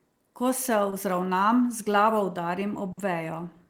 Ko se vzravnam, z glavo udarim ob vejo.